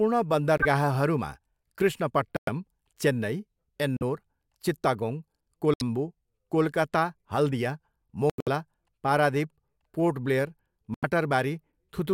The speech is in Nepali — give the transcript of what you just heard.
बन्दरगाहहरूमा कृष्णपट्टनम, चेन्नई, एन्नोर, चित्तागोङ, कोलम्बो, कोलकाता हल्दिया, मोङ्गला, पारादिप, पोर्ट ब्लेयर, माटरबारी,